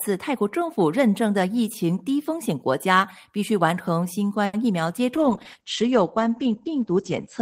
自泰国政府认证的疫情低风险国家，必须完成新冠疫苗接种，持有冠病病毒检测